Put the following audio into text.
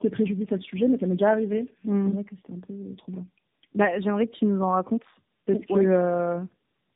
préjudice à ce sujet, mais ça m'est déjà arrivé. C'est mm. vrai que c'était un peu troublant. Bah, j'aimerais que tu nous en racontes parce que euh,